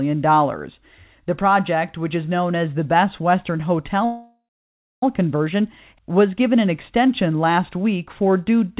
The project, which is known as the Best Western Hotel conversion, was given an extension last week for due